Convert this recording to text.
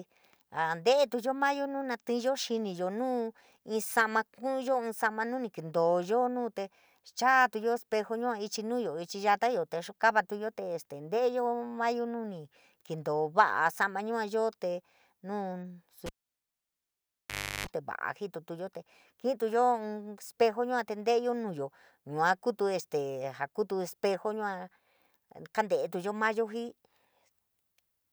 a te’etuyi mayo nuu naa natíyo xiniyo, nuu inn saana ku’uyo inn sama nuni keentoo yoo nuu te chaatuyo espejo yua, ichi nuuyo inchi yatayo te, xokavatuyo te este nteeyo mayo, nuni keentoo va’a sa’ana yua yo te, nuu suni te va’a jitotuyo, te ki’ituyo inn espejo yua te nteeyo nuyo, yua kuutu este jaa kutuu espejo yua kante’etuyo mayo jii.